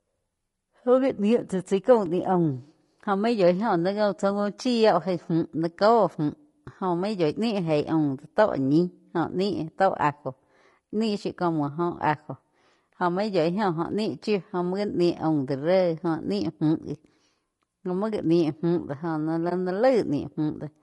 nih tsá chai caum ni aum jó maig yói jo naí já uh chi oh jaí múh níh cóh múh óh múo yoih níh jéi aum tó ñi óh nih tó ajo nihh shiu cóh múo óh ajo jó main yoig óh jo ni chiu jo muo gá ni aum do re joh nihh múh gi óh múo gá nih múh do joh ni-ni laig nih múh do